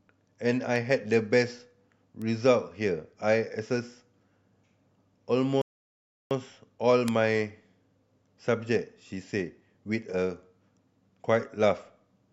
and I had the best result here I aced almost all my subject she say with a quiet laugh